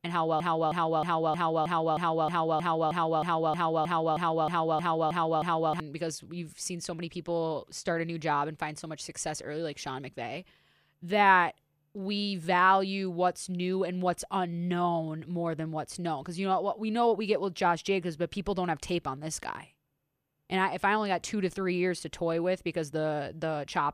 and how well and because we've seen so many people start a new job and find so much success early, like Sean McVay, that we value what's new and what's unknown more than what's known. Because you know what we know what we get with Josh Jacobs, but people don't have tape on this guy and I, if I only got two to three years to toy with because the the chopping